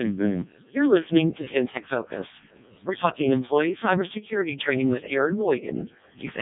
same vein. You're listening to FinTech Focus. We're talking employee cybersecurity training with Aaron Boygan,